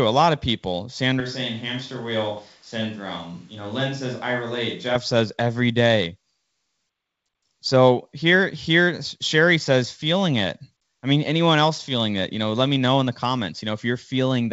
A lot of people. Sandra saying hamster wheel syndrome. You know, Lynn says I relate. Jeff says every day. So here, here, Sherry says, feeling it. I mean, anyone else feeling it, you know, let me know in the comments, you know, if you're feeling